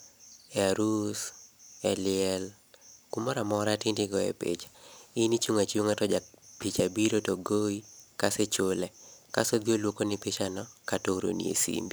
e arus, e liel, kumoramora tindigoe picha. In ichung'achung'a to japicha biro to goi, kas ichule. Kas odhiolukoni pichano katooroni e simbi.